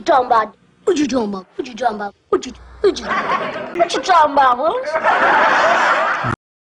you talking about? What you talking about? What you talking about? What you, what you, what you talking about, Willis?